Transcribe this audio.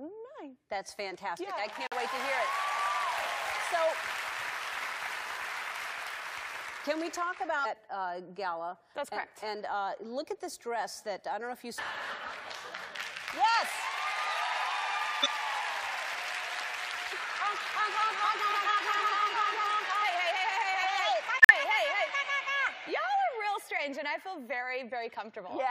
9th. That's fantastic. Yeah. I can't wait to hear it. So, can we talk about that uh, gala? That's correct. And, uh, look at this dress that I don't know if you. yes. and I feel very, very comfortable.